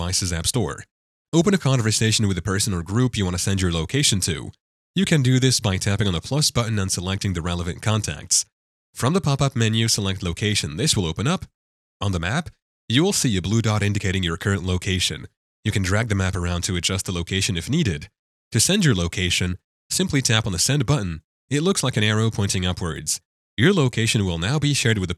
device's app store. Open a conversation with the person or group you want to send your location to. You can do this by tapping on the plus button and selecting the relevant contacts. From the pop-up menu, select location. This will open up. On the map, you will see a blue dot indicating your current location. You can drag the map around to adjust the location if needed. To send your location, simply tap on the send button. It looks like an arrow pointing upwards. Your location will now be shared with the